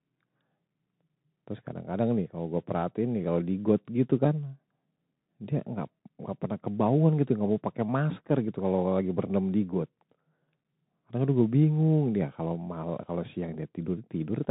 Terus kadang kadang nih, kalau gue perhatikan nih, kalau digot gitu kan, dia gak pernah kebauann gitu, gak mau pakai masker gitu kalau lagi berendam digot. Terus kadang kadang gue bingung, dia kalau mal, kalau siang, dia tidur tidur